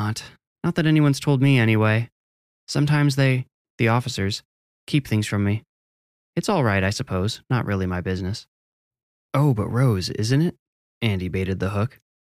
not. Not that anyone's told me anyway. Sometimes they, the officers, keep things from me. It's all right, I suppose. Not really my business. Oh, but Rose, isn't it? Andy baited the hook.